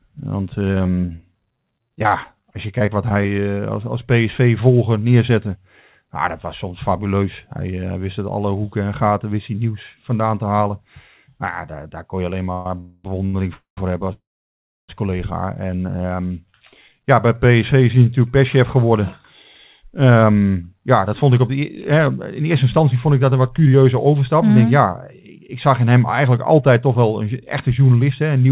Want ehm, ja, als je kijkt wat hij als, als PSV-volger neerzette maar dat was soms fabuleus. Eh, hij wist het alle hoeken en gaten wist hij nieuws vandaan te halen. Maar daar, daar, kon je alleen maar bewondering voor hebben als collega. En ehm, ja, bij PSC is hij natuurlijk perschef geworden. Ehm, ja, dat vond ik op de, hè, in eerste instantie vond ik dat een wat curieuze overstap. Ik denk, mhm. ja, ik zag in hem eigenlijk altijd toch wel een echte journalist, hè, een